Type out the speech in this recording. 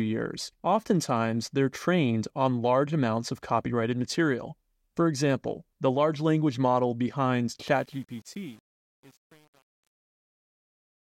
years. Oftentimes, they're trained on large amounts of copyrighted material. For example, the large language model behind ChatGPT is trained on many copyrighted